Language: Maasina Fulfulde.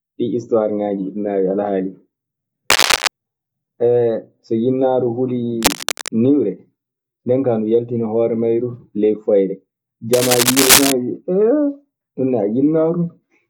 Ɗii istuwarŋaaji eɗi naawi alahaali ka. so yinnaaru hulii niwre nde kaa ndu yaltina hoore mayru ley foyre; jamaa yiindu tan wii ƴee! ɗum nee a yinnaaru?